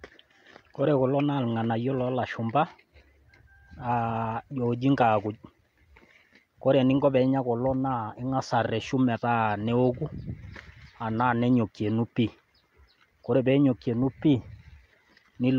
Kore kulo naa ilng'anayio lo lashumba, oji nkaakuj. Ore eninko pee inya kuna naa ing'as areshu metaa neoku, anaa nenyokuenu pii. Ore pee nyokuenu pii,